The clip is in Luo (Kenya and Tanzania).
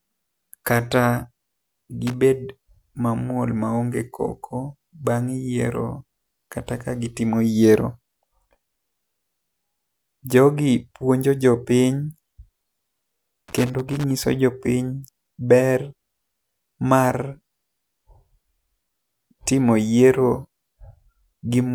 kata gi bed ma muol ma onge koko bang' yiero kata ka gi timo yiero. Jo gi puonjo jopiny kata gi ng'iso jopiny ber mar timo yiero gi